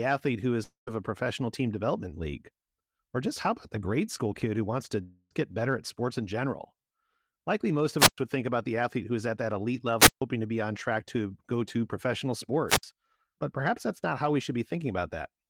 athlete who is of a professional team development league? Or just how about the grade school kid who wants to get better at sports in general? Likely, most would think about the athlete who is at that elite level, hoping to be on track to go to professional sports. But perhaps that's not how we should be thinking about that.